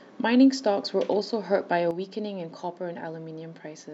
mining stocks were also hurt by A weakening in copper and aluminium prices